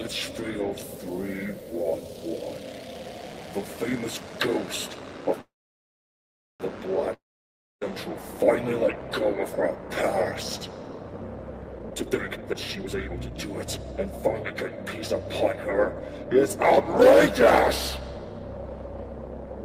HVO311, the famous ghost of the Black Central finally let go of her past. To think that she was able to do it and finally get peace upon her is outrageous!